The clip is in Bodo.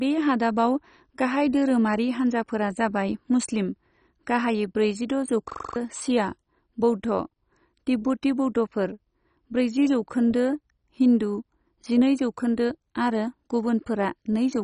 बे हादाबाव गाहाय धोरोमारि हानजाफोरा जाबाय मुस्लिम, गाहायै ब्रैजिद' जौखोन्दो शिया, बौद्ध, तिब्बती बौद्धफोर, ब्रैजि जौखोन्दो, हिन्दु, जिनै जौखोन्दो आरो गुबुनफोरा नै